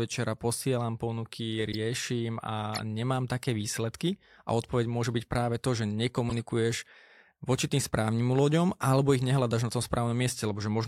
večera, posielam ponuky, riešim a nemám také výsledky. A odpoveď môže byť práve to, že nekomunikuješ voči tým správnym loďom, alebo ich nehľadaš na tom správnom mieste, lebo že možno